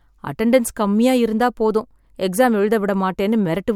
attendance கம்மியா இருந்தா போதும் எக்ஸாம் எழுத விட மாட்டேன்னு மிரட்டு